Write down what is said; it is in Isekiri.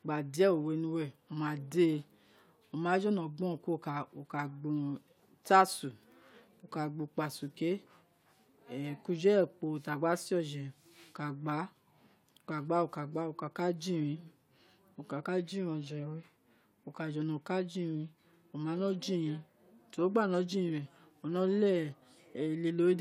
de ewo ni uwe wo made oma jolo gbo ron woka gba urun utasun ke kujere kporo ti agba sē oje wo kagba woka gba wo kaka jirin wo kaka jirin oje we woka jo̱lọ ka jirin, ti wo gba nọ jirin, o nọ leghe, elilo we